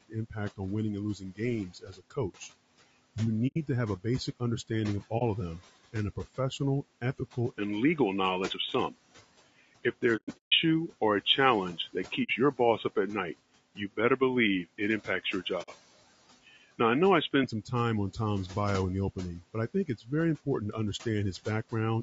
impact on winning and losing games as a coach, you need to have a basic understanding of all of them and a professional, ethical, and legal knowledge of some. If there's an issue or a challenge that keeps your boss up at night, you better believe it impacts your job. Now, I know I spent some time on Tom's bio in the opening, but I think it's very important to understand his background